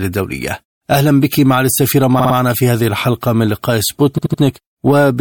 الدولية أهلا بك مع السفيرة معنا في هذه الحلقة من لقاء سبوتنيك وبداية